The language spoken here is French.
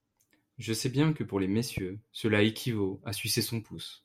Je sais bien que pour les messieurs, cela équivaut à sucer son pouce.